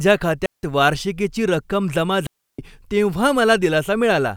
खात्यात वार्षिकीची रक्कम जमा तेव्हा मला दिलासा मिळाला.